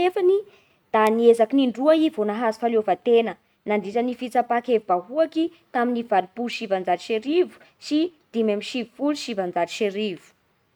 anefany da niezaky indroa i vao nahazo fahaleovan-tena nandritra ny fitsapan-kevi-bahoaky tamin'ny valopolo sy sivanjato sy arivo sy dimy amby sivifolo sy sivanjato sy arivo.